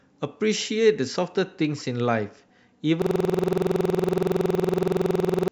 appreciate the softer things in life even